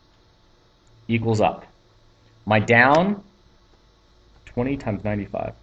equals up. My down, 20 times 95,